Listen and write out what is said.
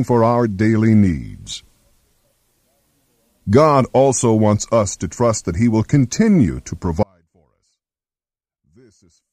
for our daily needs. God also wants us to trust that He will continue to provide